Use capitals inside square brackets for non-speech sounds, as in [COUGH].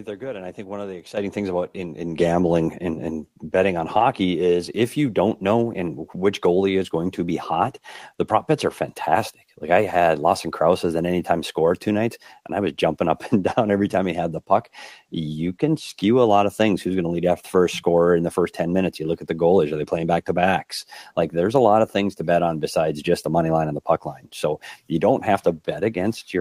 they're good. And I think one of the exciting things about in, in gambling and, in betting on hockey is if you don't know in which goalie is going to be hot, the prop bets are fantastic. Like I had Lawson Crouse as an anytime score two nights, and I was jumping up [LAUGHS] and down every time he had the puck. You can skew a lot of things. Who's going to lead after the first scorer in the first 10 minutes? You look at the goalies. Are they playing back to backs? Like there's a lot of things to bet on besides just the money line and the puck line. So you don't have to bet against your